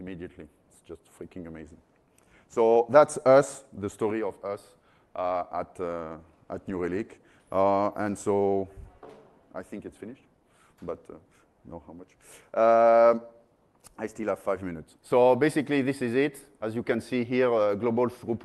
immediately. It's just freaking amazing. So that's us, the story of us uh, at, uh, at New Relic. Uh, and so I think it's finished, but uh, no, how much. Uh, I still have five minutes. So basically, this is it. As you can see here, a global throughput